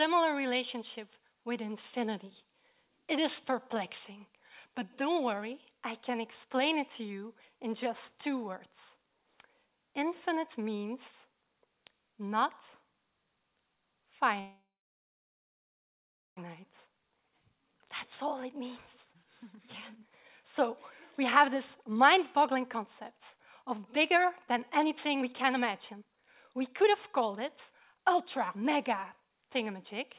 similar relationship with infinity. It is perplexing, but don't worry, I can explain it to you in just two words. Infinite means not finite. That's all it means. yeah. So we have this mind boggling concept of bigger than anything we can imagine. We could have called it ultra mega thingamajig,